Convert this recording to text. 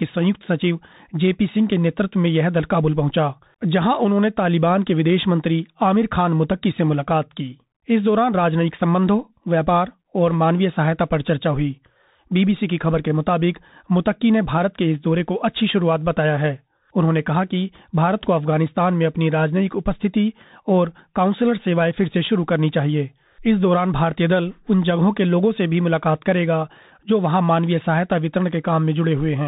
के संयुक्त सचिव जेपी सिंह के नेतृत्व में यह दल काबुल पहुंचा जहां उन्होंने तालिबान के विदेश मंत्री आमिर खान मुतक्की से मुलाकात की इस दौरान राजनयिक संबंधों व्यापार और मानवीय सहायता पर चर्चा हुई बीबीसी की खबर के मुताबिक मुतक्की ने भारत के इस दौरे को अच्छी शुरुआत बताया है उन्होंने कहा कि भारत को अफगानिस्तान में अपनी राजनयिक उपस्थिति और काउंसलर सेवाएं फिर से शुरू करनी चाहिए इस दौरान भारतीय दल उन जगहों के लोगों से भी मुलाकात करेगा जो वहां मानवीय सहायता वितरण के काम में जुड़े हुए